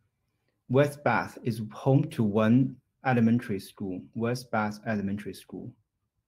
West Bath is home to one elementary school, West Bath Elementary School.